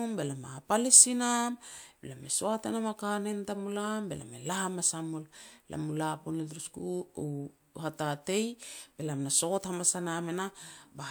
mum, be lam e hapalis i nam, be lam e soat e nam a kanen tamulam, be lam e la hamas a mul, lam i la ponel turu u hatatei, be lam na sot hamas a nam e nah, ba